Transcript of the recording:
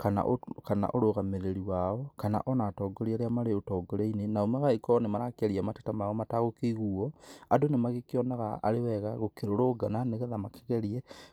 kana ũrũgamĩrĩri wao kana ona atongoria arĩa marĩ ũtongoria-inĩ nao nĩ magagĩkorwo nĩ marakĩaria na mateta mao matagũkĩiguo andũ nĩ magĩkĩonaga arĩ wega gũkĩrũrũngana nĩgetha makĩgerie